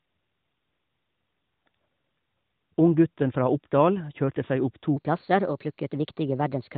Unggutten fra Oppdal kjørte seg opp to plasser og plukket viktige